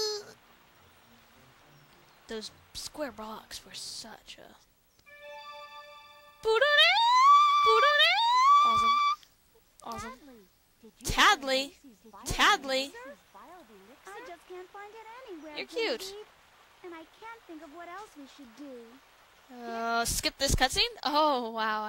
Those square blocks were such a... Awesome. Tadley, did you Tadley? Vial elixir? I just can't find it anywhere. You're cute. Dave, and I can't think of what else we should do. Uh, skip this cutscene? Oh, wow,